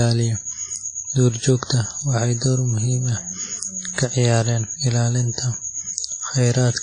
ilaaliya duurjoogta waxay door muhiim ah ka ciyaaraan ilaalinta khayraadka